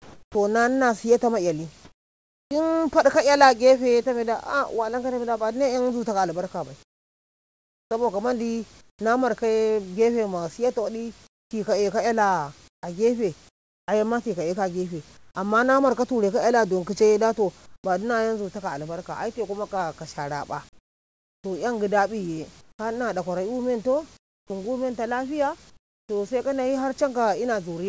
na nina siyata ma "yali in faɗka 'yaliye a baraku ma 'yaliye walankaye tame da a baninai zutau ka albarka bai bai saboka mandi na markaye baraku ma siyata waɗi tika’ekau 'yali a baraku ma ndaru amma na markau tika'eka don tike'yeko eali a dan to bannai 'yan zuta ka albarka aite ku ka sha-raba .To "yan gidaƃiye ka nina ɗakwaro yu mentau kuma tingan tamu to har sai ka nayi cankau ina lewai.